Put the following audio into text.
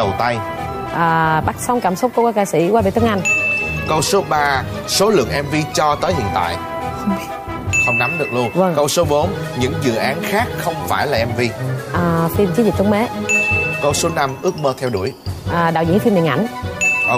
đầu tay à, Bắt sóng cảm xúc của các ca sĩ qua Việt tiếng Anh Câu số 3 Số lượng MV cho tới hiện tại Không biết không nắm được luôn vâng. câu số 4 những dự án khác không phải là mv à, phim chiến dịch chống mế câu số 5 ước mơ theo đuổi à, đạo diễn phim điện ảnh ok